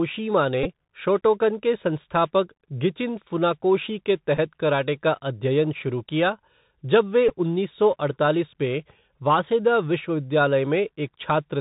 Oshima ने Shotokan के संस्थापक गिचिन फ़ुनाकोशी के तहत कराटे का अध्ययन शुरू किया, जब वह उन्नीस सौ अड़तालीस में वासेदा विश्वविद्यालय में एक छात्र